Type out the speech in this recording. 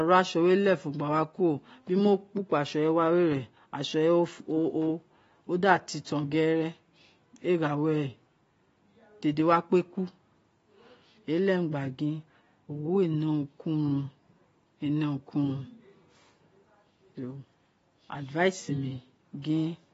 ro aso we gba wa kuro de mi kpu kpu aso we ren, aso we da titon gere, ee gha were, dede wa kpe ku, eyi ee leghe mi gba gin, we e ne urun ki urun, wee ne urun ki urun, aduise mi gin